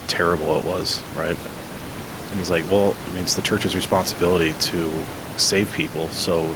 terrible it was, right? And he's like, "Well, I mean, it's the church's responsibility to save people." So,